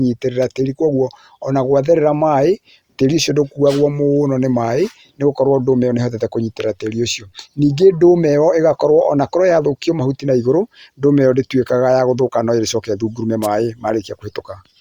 kũnyitĩrĩra tĩiri kwoguo ona gwatherera maĩ tĩĩri ũcio ndũkuwagwo mũno nĩ maĩ nĩ gũkorwo ndũma ĩyo nĩ ĩhotete kũnyitirĩra tĩĩri ũcio. Ningĩ ndũma ĩyo ĩgakorwo ona korwo yathũkio mahuti naigũru ndũma ĩyo ndĩtuĩkaga ya gũthũka no ĩrĩcoka ĩthungurume maĩ marĩkia kũhĩtũka.